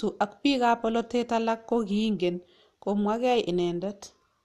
ak biik ab bolotet alaak ko kiingen komwagei inendet